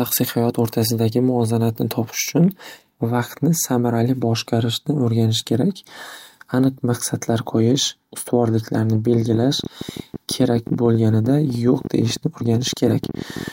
shaxsiy hayot o'rtasidagi muvozanatni topish uchun vaqtni samarali boshqarishni o'rganish kerak. Aniq maqsadlar qo'yish, ustuvorliklarni belgilash kerak bo'lganida yo'q deyishni o'rganish kerak.